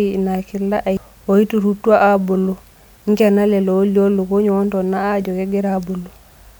inakila aiken ilanterera oiterutwa aabulu(nkena lelo olioo lukuny woontona ajo kegira aabulu).